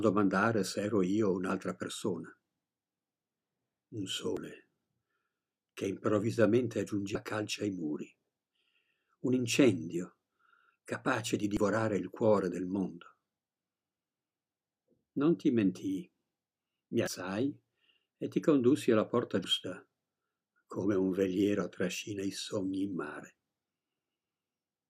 domandare se ero io o un'altra persona. Un sole che improvvisamente aggiungeva calce ai muri. Un incendio capace di divorare il cuore del mondo non ti mentii. Mi alzai e ti condussi alla porta giusta, come un veliero trascina i sogni in mare.